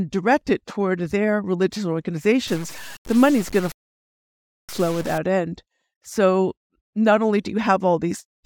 direct it toward their religious organizations, the money's going to flow without end. So, not only do you have all these